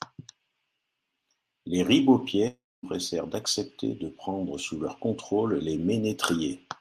Les Ribeaupierre s’empressèrent d’accepter de prendre sous leur contrôle les ménétriers.